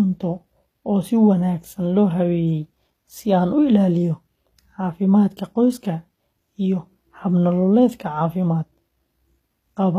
cunto oo si wanaagsan loo habeeyey si aan u ilaaliyo caafimaadka qoyska iyo hab-nololeedka caafimaad qaba;